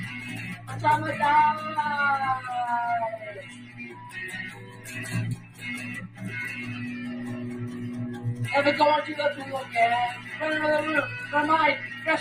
I'm trying to die. Never go into that room again. Run another room. My mind, fresh